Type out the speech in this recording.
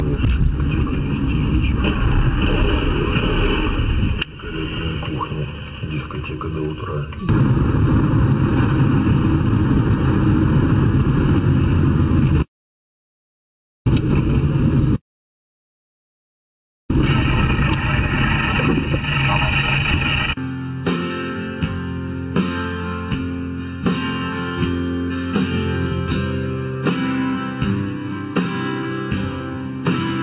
дискотека до утра.